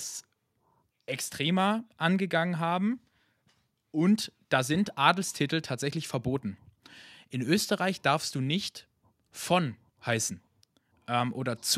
es extremer angegangen haben und da sind Adelstitel tatsächlich verboten. In Österreich darfst du nicht von heißen ähm, oder zu